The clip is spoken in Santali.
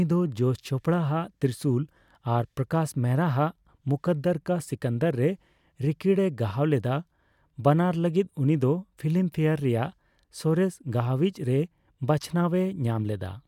ᱫᱚ ᱡᱚᱥ ᱪᱳᱯᱲᱟᱟᱜ 'ᱛᱨᱤᱥᱩᱞ' ᱟᱨ ᱯᱚᱠᱟᱥ ᱢᱮᱦᱚᱨᱟ ᱟᱜ 'ᱢᱩᱠᱠᱚᱫᱟᱨ ᱠᱟ ᱥᱤᱠᱟᱱᱫᱟᱨ' ᱨᱮ ᱨᱤᱠᱤᱲ ᱮ ᱜᱟᱦᱟᱣ ᱞᱮᱫᱟ, ᱵᱟᱱᱟᱨ ᱞᱟᱹᱜᱤᱫ ᱩᱱᱤ ᱫᱚ ᱯᱷᱤᱞᱤᱢ ᱯᱷᱮᱭᱟᱨ ᱨᱮᱭᱟᱜ ᱥᱚᱨᱮᱥ ᱜᱟᱦᱟᱭᱤᱪ ᱨᱮᱭ ᱵᱟᱪᱷᱟᱱᱟᱣ ᱮ ᱧᱟᱢᱞᱮᱫᱟ ᱾